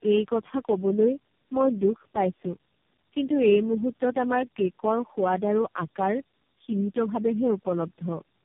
এই কথা ক'বলৈ মই দুখ পাইছোঁ, কিন্তু এই মুহূৰ্তত আমাৰ কে'কৰ সোৱাদ আৰু আকাৰ সীমিতভাৱেহে উপলব্ধ।